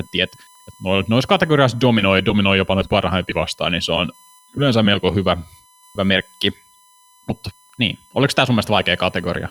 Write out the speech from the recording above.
prosenttia. Noissa kategoriassa dominoi, dominoi jopa noita parhaimpia vastaan, niin se on yleensä melko hyvä, hyvä merkki. Mutta niin, oliko tämä sun mielestä vaikea kategoria?